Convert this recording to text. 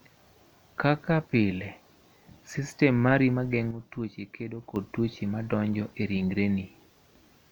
Kaka pile, sistem mari mar geng�o tuoche kedo kod tuoche ma donjo e ringreni.